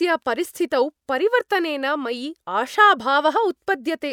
परिस्थितौ परिवर्तनेन मयि आशाभावः उत्पद्यते।